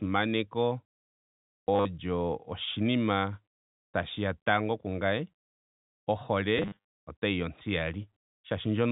esimaneko olyo oshinima tashiya tango kungame. ohole otayiya ontiyali. Molwaashoka